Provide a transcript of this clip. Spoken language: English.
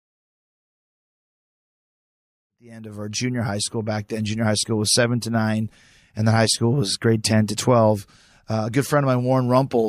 was just at the end of grade nine, uh, which is at the end of our junior high school back then. Junior high school was seven to nine, and the high school was grade 10 to 12. Uh, a good friend of mine, Warren Rumpel,